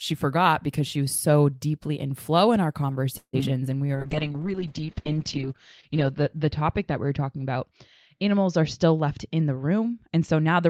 she forgot because she was so deeply in flow in our conversations mm. and we were getting really deep into you know the the topic that we were talking about animals are still left in the room and so now they're